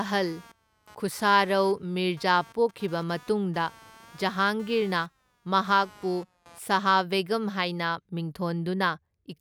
ꯑꯍꯜ ꯈꯨꯁꯔꯧ ꯃꯤꯔꯖꯥ ꯄꯣꯛꯈꯤꯕ ꯃꯇꯨꯡꯗ ꯖꯍꯥꯡꯒꯤꯔꯅ ꯃꯍꯥꯛꯄꯨ ꯁꯍꯥ ꯕꯦꯒꯝ ꯍꯥꯢꯅ ꯃꯤꯡꯊꯣꯟꯗꯨꯅ